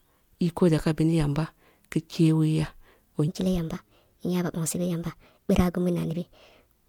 iko daka bene yamba ki kewiya woh iko daka bene yamba ki kewiya woh nkileh yamba nya ba bongsi bi yamba ъira ghimu nani bi